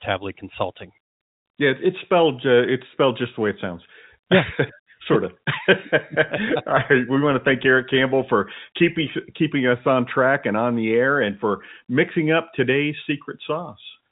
Taublieb Consulting. Yeah, it's spelled uh, it's spelled just the way it sounds. Yeah, sort of. All right, we want to thank Eric Campbell for keeping keeping us on track and on the air, and for mixing up today's secret sauce.